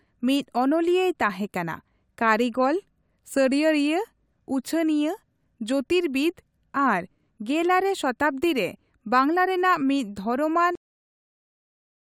ᱢᱤᱫ ᱚᱱᱚᱞᱤᱭᱟᱹᱭ ᱛᱟᱸᱦᱮ ᱠᱟᱱᱟ, ᱠᱟᱹᱨᱤᱜᱚᱞ, ᱥᱟᱹᱨᱭᱟᱹᱲᱤᱭᱟᱹ, ᱩᱪᱷᱟᱹᱱᱤᱭᱟᱹ, ᱡᱳᱛᱤᱨᱵᱤᱫ ᱟᱨ ᱜᱮᱞᱟᱨᱮ ᱥᱚᱛᱟᱵᱫᱤ ᱨᱮ ᱵᱟᱝᱞᱟ ᱨᱮᱱᱟᱜ ᱢᱤᱫ ᱫᱷᱚᱨᱚᱢᱟᱱ